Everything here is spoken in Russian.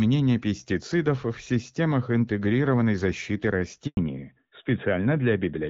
применения пестицидов в системах интегрированной защиты растений, специально для